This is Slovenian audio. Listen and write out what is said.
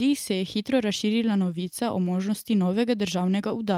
se je hitro razširila novica o možnosti novega državnega